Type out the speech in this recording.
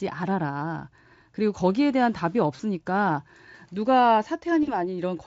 알아라. 그리고 거기에 대한 답이 없으니까 누가 사퇴하니아니 이런